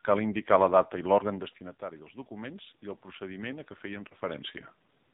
cal indicar la data i l'òrgan destinatari dels documents i el procediment a què feien referència.